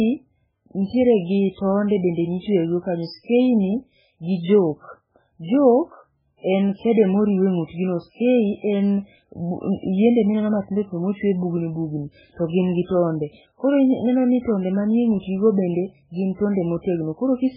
nitiere gi tonde bende ma itweye go kanyo. Skey ni gi joke, joke en kede ma iriu e ng'utgi no, skey en yiende ma ineno matingo tindo mochuo e bugni bugni to gin gi tonde. Koro ineno ni tonde ma ni e ng'utgi go bende gin tonde ma otegno. Koro ka